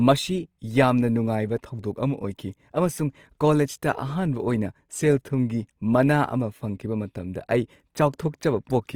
ꯃꯁꯤ ꯌꯥꯝꯅ ꯅꯨꯡꯉꯥꯏꯕ ꯊꯧꯗꯣꯛ ꯑꯃ ꯑꯣꯏꯈꯤ ꯑꯃꯁꯨꯡ ꯀꯣꯂꯦꯖꯇ ꯑꯍꯥꯟꯕ ꯑꯣꯏꯅ ꯁꯦꯜ-ꯊꯨꯝꯒꯤ ꯃꯅꯥ ꯑꯃ ꯐꯪꯈꯤꯕ ꯃꯇꯝꯗ ꯑꯩ ꯆꯥꯎꯊꯣꯛꯆꯕ ꯄꯣꯛꯈꯤ